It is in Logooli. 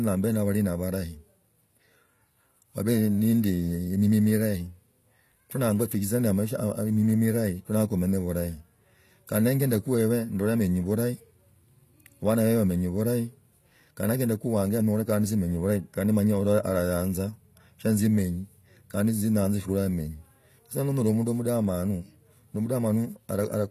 mbe na abalina abalahi, babe nindi emiima mirahi ko nanywa kuigizana emiima mirahi ko nangwa kumenya burahi kandi negenda wewe ndola omenyi bulahi abana babe bamenyi bulahi kandi nakendaku wanze kandi nzi menyi bulahi. Kandi omanyi alayanza shia nzi menyi. Ku monyola omundu mudamanu,